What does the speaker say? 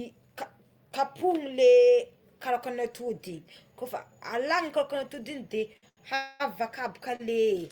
ka- kapohigny le karaoka natody koa fa alagny karaoka na atody igny de avy akapoka le